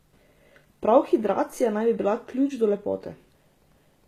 Prav hidracija naj bi bila ključ do lepote.